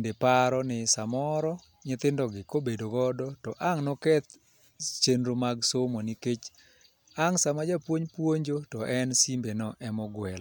paro ni samoro nyithindo gi kobedo godo to ang' noketh chenro mar somo nikech ang' sama japuonj puonjo, to en simbe no emogwelo